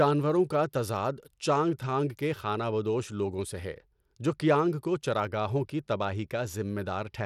جانوروں کا تضاد، چانگتھانگ کے خانہ بدوش لوگوں سے ہے، جو کیانگ کو چراگاہوں کی تباہی کا ذمہ دار